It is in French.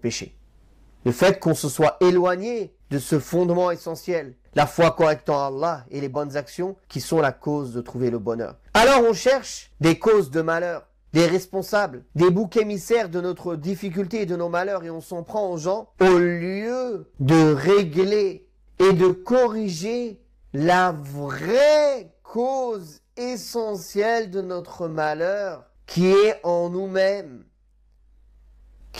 péchés. Le fait qu'on se soit éloigné de ce fondement essentiel, la foi correcte en Allah et les bonnes actions qui sont la cause de trouver le bonheur. Alors on cherche des causes de malheur, des responsables, des boucs émissaires de notre difficulté et de nos malheurs et on s'en prend aux gens au lieu de régler et de corriger la vraie cause essentielle de notre malheur qui est en nous-mêmes